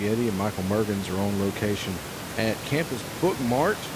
Getty and Michael Mergens are on location at Campus Book Mart.